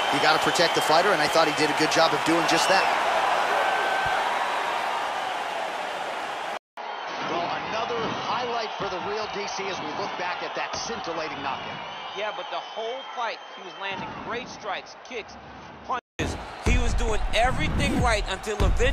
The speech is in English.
you got to protect the fighter, and I thought he did a good job of doing just that. Well, another highlight for the real DC as we look back at that scintillating knockout. Yeah, but the whole fight, he was landing great strikes, kicks, punches. He was doing everything right until eventually